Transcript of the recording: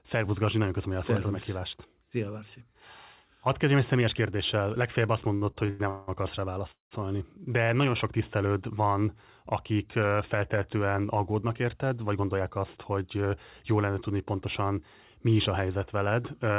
Szervusz Gazsi, nagyon köszönöm, hogy a meghívást. Szia, Várci. Hadd kezdjem egy személyes kérdéssel. Legfeljebb azt mondod, hogy nem akarsz rá válaszolni. De nagyon sok tisztelőd van, akik felteltően aggódnak érted, vagy gondolják azt, hogy jó lenne tudni pontosan, mi is a helyzet veled.